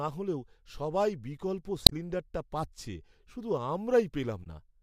না হলেও সবাই বিকল্প সিলিণ্ডারটা পাচ্ছে, শুধু আমরাই পেলাম না।